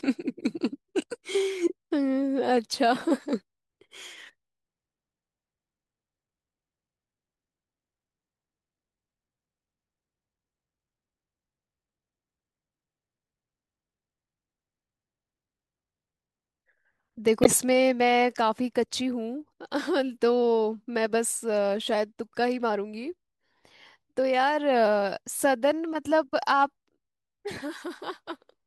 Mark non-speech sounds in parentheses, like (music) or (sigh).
(laughs) हम्म, अच्छा देखो इसमें मैं काफी कच्ची हूँ (laughs) तो मैं बस अ, शायद तुक्का ही मारूंगी तो यार अ, सदन मतलब आप